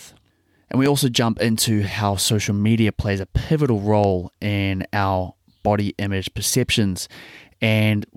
And we also jump into how social media plays a pivotal role in our body image perceptions and